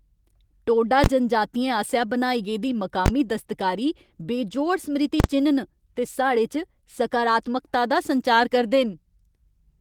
टोडा जनजातियें आसेआ बनाई गेदी मकामी दस्तकारी बेजोड़ स्मृति चि'न्न न ते साढ़े च सकारात्मकता दा संचार करदे न।